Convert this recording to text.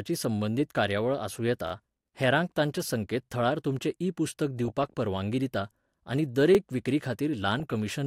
संबंदीत कार्यावळ आसूं येता, हेरांक तांच्या संकेतथळार तुमचें ई पुस्तक दिवपाक परवानगी दिता, आनी दरेक विक्रेखातीर ल्हान कमिशन